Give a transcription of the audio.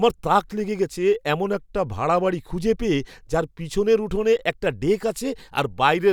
আমার তাক লেগে গেছে এমন একটা ভাড়া বাড়ি খুঁজে পেয়ে যার পিছনের উঠোনে একটা ডেক আছে আর বাইরের